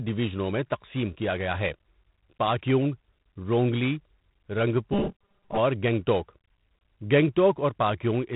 ڈویژنوں میں تقسیم کیا گیا ہے؛ پاکیونگ، رونگلی، رنگپو اور گنگٹوک، گنگٹوک اور پاکیونگ